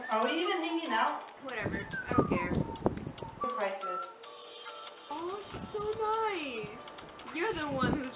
Are we even hanging out? Whatever, I don't care. Priceless. Oh, she's so nice. You're the one who's